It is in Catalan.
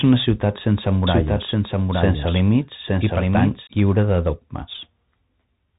una ciutat sense muralles, sense límits i per tant lliure de dogmes.